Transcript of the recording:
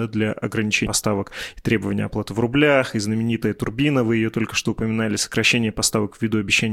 для ограничений поставок и требования оплаты в рублях, и знаменитая турбина, вы ее только что упоминали, сокращение поставок ввиду обещания